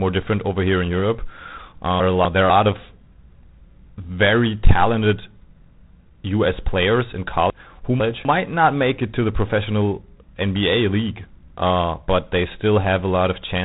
more different over here in Europe. Uh, there are a lot of very talented US players in college who might not make it to the professional NBA league, uh, but they still have a lot of